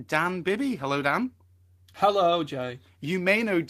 Dan Bibby. Hello, Dan. Hello, Jay. You may know